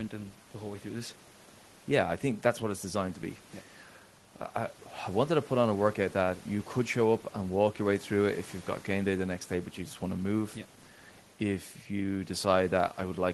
sprinting the whole way through this yeah, I think that's what it's designed to be. Yeah. I, I, wanted to put on a workout that you could show up and walk your way through it if you've got game day the next day, but you just want to move. Yeah. If you decide that I would like